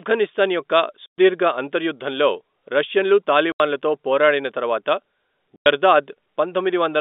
ఆఫ్ఘనిస్తాన్ యొక్క సుదీర్ఘ అంతర్యుద్ధంలో రష్యన్లు, తాలిబాన్లతో పోరాడిన తర్వాత జర్దాద్ పంతొమ్మిది వందల